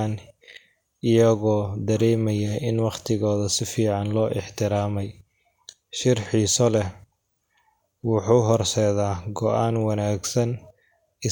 iyagoo dareemaya in waqtigooda si fiican loo ixtiraamay. Shir xiiso leh wuxuu horseedaa go'aan wanaagsan,